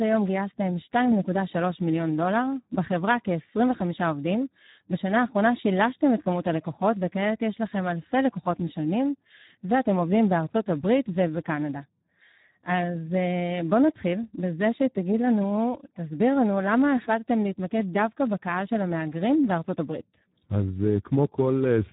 היום גייסתם 2.3 מיליון דולר, בחברה כ-25 עובדים, בשנה האחרונה שילשתם את כמות הלקוחות וכעת יש לכם אלפי לקוחות משלמים, ואתם עובדים בארצות הברית ובקנדה. אז אה, בוא נתחיל בזה שתגיד לנו, תסביר לנו למה החלטתם להתמקד דווקא בקהל של המהגרים בארצות הברית. אז אה, כמו כל אה,